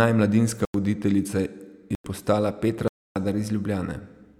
mladinska voditeljica je postala Petra Sadar iz Ljubljane.